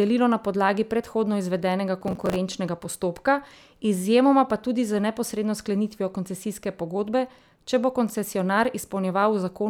podelilo na podlagi predhodno izvedenega konkurenčnega postopka, izjemoma pa tudi z neposredno sklenitvijo koncesijske pogodbe, če bo koncesionar izpolnjeval v zakonu